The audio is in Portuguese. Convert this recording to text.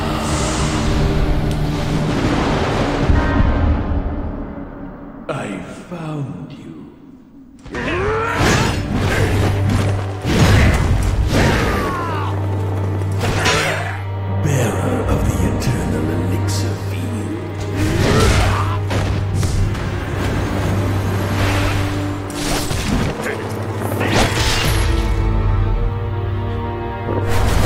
I found you.